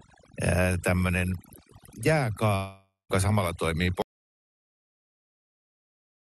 eh, tämmöinen jääkaappi, joka samalla toimii